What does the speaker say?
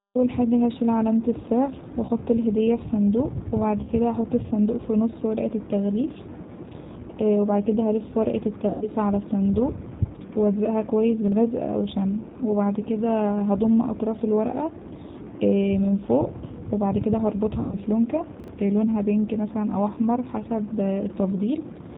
اول حاجة هشيل علامة السعر واحط الهدية في صندوق وبعد كده هحط الصندوق في نص ورقة التغليف وبعد كده هلف ورقة التغليف على الصندوق والزقها كويس بلزق او شمع وبعد كده هضم اطراف الورقة من فوق وبعد كده هربطها بفلونكة لونها بينك مثلا أو أحمر حسب التفضيل.